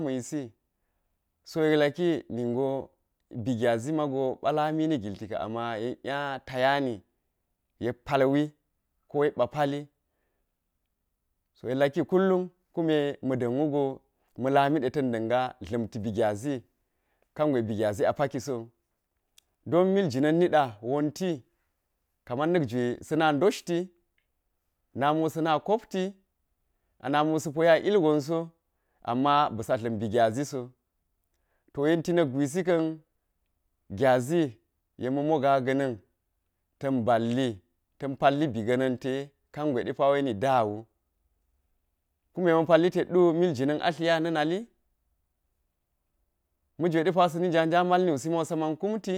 ma̱ yisi, so yek laki ningo bi gyazi mago ɓa lamini gilti ke, ama yek nga ta yani yek palwi ko yek ɓa pali, so yek laki kullum kume ma̱ ɗa̱n wugo ma̱ lami ta̱n da̱nga dla̱mti bi gyazi kangwe bi gyazi a paki sowu don mil jina̱ niɗa wonti kaman na̱k jwe sa̱na doshti na mo sa̱na kopti anami sa̱ poya ilgon so ama ba̱sa dla̱m bi gyazi so to yenti na̱k gwisi ka̱n gyazi yek ma̱ mogaa ga̱ na̱n ta̱n balli ta̱n palli. biga̱na̱nte kan gwe ni da wu kume ma palliteddu mil jina̱n a tlinya na nali ma̱jwe na̱ nja nja nal mal niwu sa man kuti